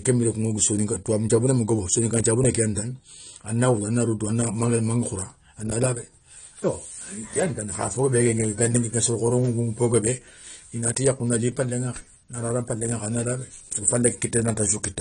kenbiré kuŋa sabouné ma gobo soninka nthiabouné kéyani tane, a na woutou a na rodou a na manga khoura, a na labé bon kéyani tani kha fofo bé guéni ganiŋa ga soro khoro kou nkou npo guébé, i na ti yakhou nali i falé wankhi, ana ra npalé wankhi ana labé puisk falé ké kitté ranta sou kitta,